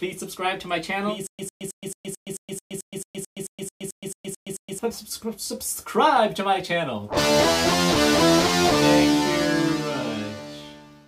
Please subscribe to my channel. Please Please subscribe. Subscribe to my channel.